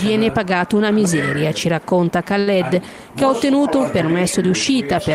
viene pagata una miseria, ci racconta Khaled, che ha ottenuto un permesso di uscita per